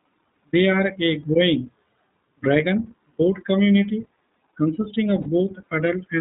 They are a growing dragon boat community consisting of both adult and